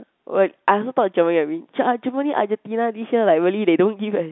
I also thought Germany will win Ger~ uh Germany Argentina this year like really they don't give a